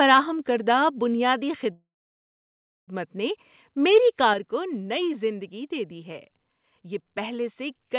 فراہم کردہ بنیادی خدمت نے میری کار کو نئی زندگی دے دی ہے، یہ پہلے سے